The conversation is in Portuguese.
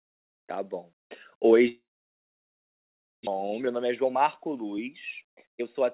Tá bom. Oi, bom? Meu nome é João Marco Luz. Eu sou